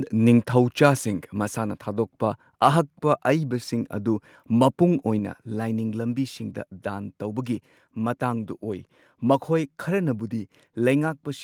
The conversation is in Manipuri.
ꯅꯤꯡꯊꯧꯆꯥꯁꯤꯡ ꯃꯁꯥꯅ ꯊꯥꯗꯣꯛꯄ ꯑꯍꯛꯄ ꯑꯏꯕꯁꯤꯡ ꯑꯗꯨ ꯃꯄꯨꯡ ꯑꯣꯏꯅ ꯂꯥꯏꯅꯤꯡ ꯂꯝꯕꯤꯁꯤꯡꯗ ꯗꯥꯟ ꯇꯧꯕꯒꯤ ꯃꯇꯥꯡꯗ ꯑꯣꯏ꯫ ꯃꯈꯣꯏ ꯈꯔꯅꯕꯨꯗꯤ ꯂꯩꯉꯥꯛꯄꯁꯤꯡ